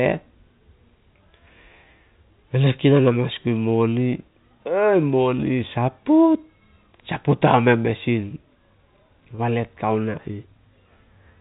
bena kinan amanas gun moni. Bena kinan amanas gun moni, moni saput. Saput haome mes wale kao na ih.